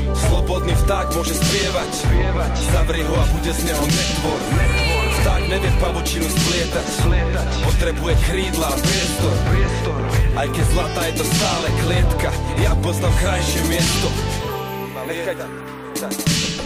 Slobodný vták môže spievať Zavri ho a bude z neho netvor Vták nevie pavučinu splietať Potrebuje krídla a priestor Aj keď zlatá je to stále klietka Ja poznám krajšie miesto Nechajte